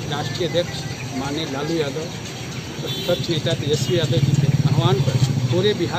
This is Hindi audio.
राष्ट्रीय अध्यक्ष माने लालू यादव प्रतिपक्ष नेता तेजस्वी यादव जी के आह्वान पर पूरे बिहार